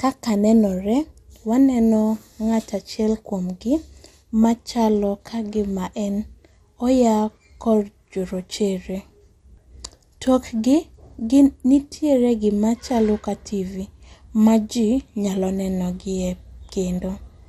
kaka nenore waneno ng'at achiel kuomgi machalo kagima en oya kor jorochere. Tokgi nitiere gimachalo ka tv ma jii nyalo neno gie kendo,